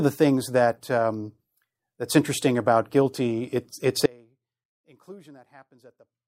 of the things that um, that's interesting about GILTI, it's it's